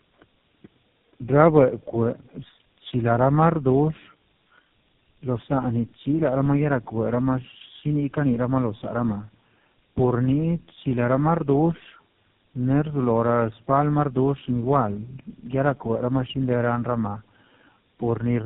Rawekweꞌ chilara mardox, lo sani chilara yomerakwe llamax xshinikanilaꞌ nolosorama, por ni chilaramardox nerslora parmadox niwal yarakwe yaramashin renrama por